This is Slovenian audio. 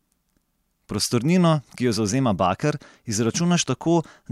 Prostornino, ki jo zavzema baker, izračunaš tako,